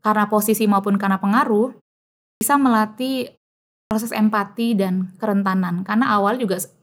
karena posisi maupun karena pengaruh bisa melatih proses empati dan kerentanan karena awal juga